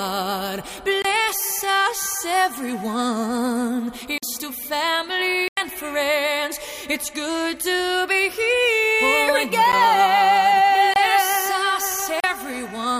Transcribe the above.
God bless us, everyone. Here's to family and friends, it's good to be here oh, again. God bless us, everyone.